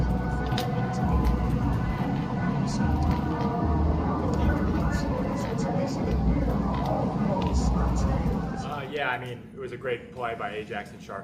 Uh, yeah, I mean, it was a great play by Ajax and Sharkey